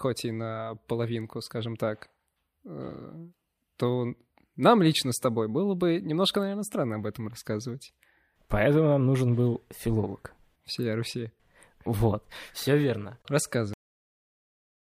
хоть и на половинку, скажем так, э, то нам лично с тобой было бы немножко, наверное, странно об этом рассказывать. Поэтому нам нужен был филолог. Всея Руси. Вот, все верно. Рассказывай,